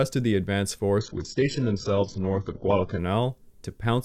rest of the advance force would station themselves north of Guadalcanal to pounce